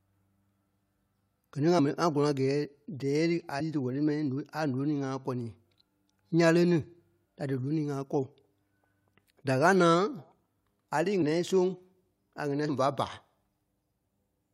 Gɛ̀ ní ŋa mɛ ŋa gɔ́lɔŋ a gɛ́ɛ dɛ́ɛ tí a liî tí gɔ tí mai a nônii ŋa-kɔniî. Nyàle ni, da dí lônii ŋa kɔŋ, da káa naa a lî i ŋ̀inai sóŋ a ŋ̀inai soŋ va baa.